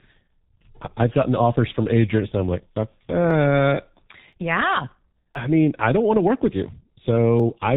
I've gotten offers from agents, and I'm like, fuck that. Yeah. I mean, I don't want to work with you. So I